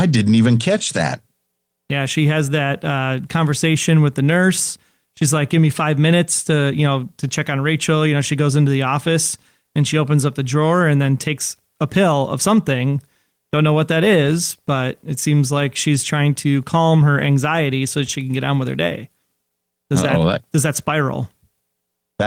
didn't even catch that. Yeah, she has that uh, conversation with the nurse. She's like, "Give me five minutes to you know to check on Rachel." You know, she goes into the office and she opens up the drawer and then takes a pill of something. Don't know what that is, but it seems like she's trying to calm her anxiety so that she can get on with her day. Does Uh-oh, that, that does that spiral?